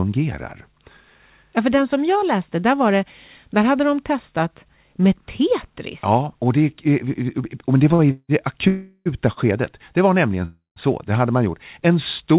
fungerar. Ja, för den som jag läste, där, var det, där hade de testat med Tetris. Ja, och det, eh, och det var i det akuta skedet. Det var nämligen så, det hade man gjort. En stor